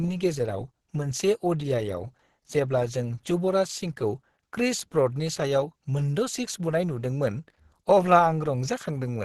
गेजेराव मोनसे अ'डिआइआव जेब्ला जों युवराज सिंहखौ क्रिस ब्र'डनि सायाव मोनद' सिक्स बुनाय नुदोंमोन, अब्ला आं रंजाखांदोंमोन।